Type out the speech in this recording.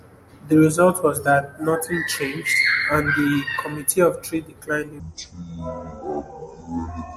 The result was that nothing changed, and the Committee of Three declined into irrelevance.